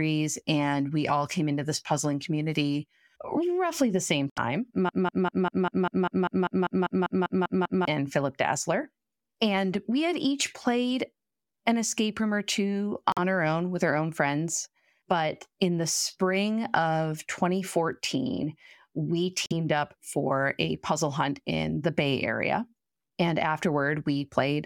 mysteries, and we all came into this puzzling community roughly the same time. My and Philip Dassler. And we had each played an escape room or two on her own with her own friends. But in the spring of 2014, we teamed up for a puzzle hunt in the Bay Area. And afterward, we played